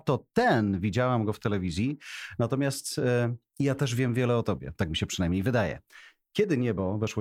to ten, widziałam go w telewizji. Natomiast e, ja też wiem wiele o tobie, tak mi się przynajmniej wydaje. Kiedy niebo weszło